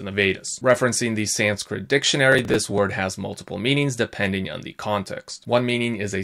in the Vedas. Referencing the Sanskrit dictionary, this word has multiple meanings depending on the context. One meaning is a